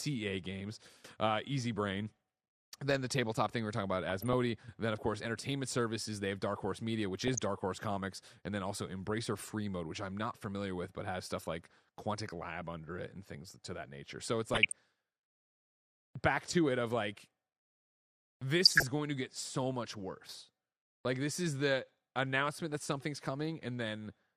games, uh, Easybrain then the tabletop thing we are talking about Asmodee. Then, of course, entertainment services. They have Dark Horse Media, which is Dark Horse Comics, and then also Embracer Freemode, which I'm not familiar with, but has stuff like Quantic Lab under it and things to that nature. So it's like back to it of like this is going to get so much worse. Like this is the announcement that something's coming, and then